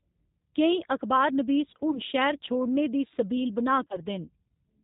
केईं अखबारनबीस हून शैह्‌र छोड़ने दी सबील बनाऽ करदे न।